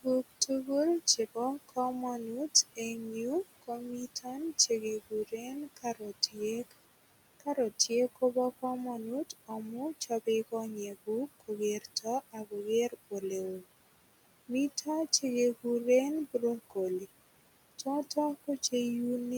Tuguk tugul chebo kamanut eng yu komito che kekuren karotiek. Karorotiek kobo kamanut amu chopei konyekuk kokerto ak koker ole oo. Mito che kekuren brocolli. Choto ko cheuni